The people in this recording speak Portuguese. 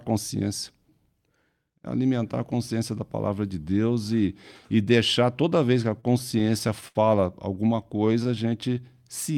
consciência. Alimentar a consciência da palavra de Deus e, e deixar toda vez que a consciência fala alguma coisa, a gente, se